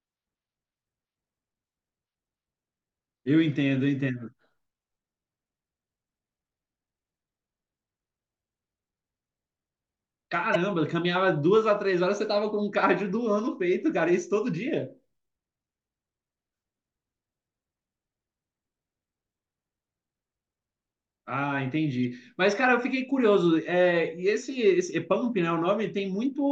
Eu entendo, eu entendo. Caramba, caminhava duas a três horas, você tava com um cardio do ano feito, cara. Isso todo dia. Ah, entendi. Mas, cara, eu fiquei curioso. É, e esse, esse pump, né? O nome tem muito